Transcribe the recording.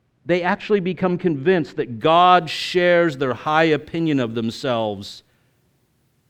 they actually become convinced that God shares their high opinion of themselves